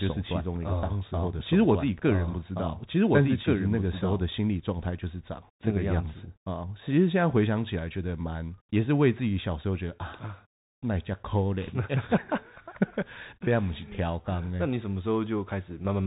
就是其中一个当时候的手段啊啊！其实我自己个人不知道，但是其实那个时候的心理状态就是长这个样子啊。其实现在回想起来，觉得蛮也是为自己小时候觉得啊，那一家可怜。这样不是调刚？那你什么时候就开始慢慢